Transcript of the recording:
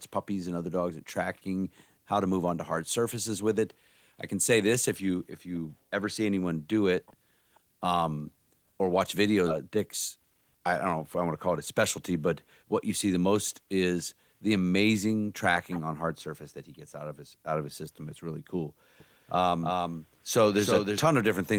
puppies and other dogs at tracking, how to move on to hard surfaces with it. I can say this if you if you ever see anyone do it um, or watch videos uh, Dick's I don't know if I want to call it a specialty, but what you see the most is the amazing tracking on hard surface that he gets out of his out of his system. It's really cool. Um, so there's a ton of different things